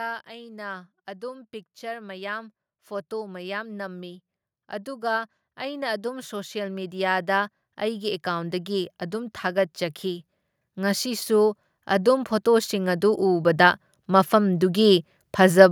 ꯑꯩꯈꯣꯏꯅ ꯑꯗꯨꯝ ꯄꯤꯛꯆꯔ ꯃꯌꯥꯝ ꯐꯣꯇꯣ ꯃꯌꯥꯝ ꯅꯝꯃꯤ, ꯑꯗꯨꯒ ꯑꯩꯅ ꯑꯗꯨꯝ ꯁꯣꯁꯦꯜ ꯃꯦꯗ꯭ꯌꯥꯗ ꯑꯩꯒꯤ ꯑꯦꯀꯥꯎꯟꯗꯒꯤ ꯑꯗꯨꯝ ꯊꯥꯒꯠꯆꯈꯤ, ꯉꯁꯤꯁꯨ ꯑꯗꯨꯝ ꯐꯣꯇꯣꯁꯤꯡ ꯑꯗꯨ ꯎꯕꯗ ꯃꯐꯝꯗꯨꯒꯤ ꯐꯖꯕꯗꯨ